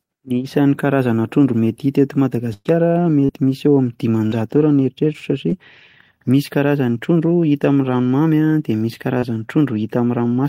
Ny isan'ny karazana trondro mety hita eto Madagasikara mety misy eo am'dimanjato eo raha ny eritreritro satria misy karazany trondro hita am'ranomamy a de misy karazany trondro hita am'ranomasina.